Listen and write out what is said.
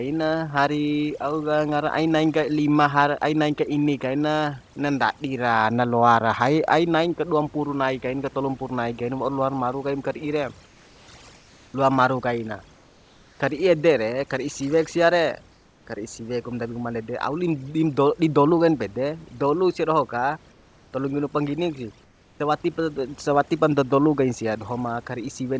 kaina hari auka ngara ainain ka lima ainain ka ini kai na na ndadi ra na loa ra ainain ka duam pur nai kain ka tolu mpur nai kain waur loa maru kaim kari'i re loa maru kaina kari'i ede re kari'i siwek sia re kari'i siwe kum ndawi uma ndede aulim di dolu kain pede dolu sia doho ka tolu nggini upa nggini ku si sawatip sawatipam da dolu kain sia doho ma kari'i siwe